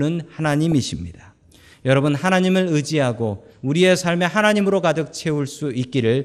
분은 하나님이십니다. 여러분 하나님을 의지하고 우리의 삶에 하나님으로 가득 채울 수 있기를